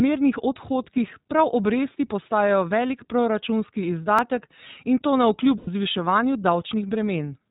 zmernih odhodkih prav obresti postajajo velik proračunski izdatek in to navkljub zviševanju davčnih bremen.